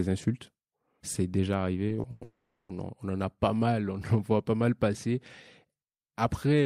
insultes. C'est déjà arrivé, on en, a pas mal, on en voit pas mal passer. Après,